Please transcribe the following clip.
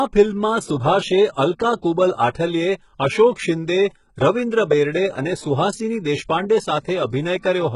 આ ફિલ્મમાં સુભાષે અલકા કુબલ આઠલ્યે, અશોક શિંદે, રવિન્દ્ર બેર્ડે અને સુહાસિની દેશપાંડે સાથે અભિનય કર્યો